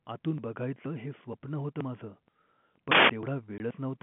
आतून बघायचं हे स्वप्न होतं माझं, पण तेवढा वेळच नव्हता